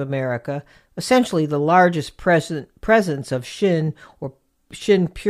America, essentially the largest present presence of Shin or Shin Pure